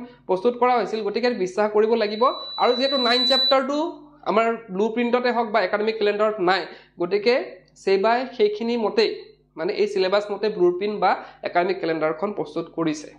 প্ৰস্তুত কৰা হৈছিল গতিকে বিশ্বাস কৰিব লাগিব আৰু যিহেতু নাইন চেপ্টাৰটো আমাৰ ব্লু প্ৰিণ্টতে হওক বা একাডেমিক কেলেণ্ডাৰত নাই গতিকে চেবাই সেইখিনি মতেই মানে এই চিলেবাছ মতে ব্লু প্ৰিণ্ট বা একাডেমিক কেলেণ্ডাৰখন প্ৰস্তুত কৰিছে